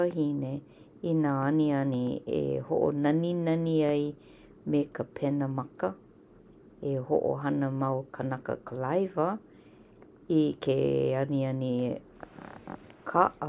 wahine i nā aniani e hoʻonaninani ai me ka pena maka. E hoʻohana mau kanaka kalaiwa i ke aniani kaʻa